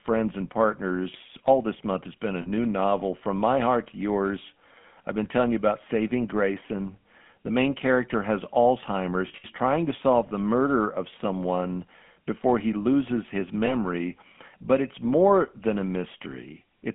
Friends and Partners. All this month has been a new novel, From My Heart to Yours. I've been telling you about Saving Grayson. The main character has Alzheimer's. He's trying to solve the murder of someone before he loses his memory, but it's more than a mystery. It's